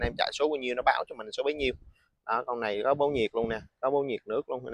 em chạy số bao nhiêu nó báo cho mình số bấy nhiêu đó con này có báo nhiệt luôn nè có báo nhiệt nước luôn anh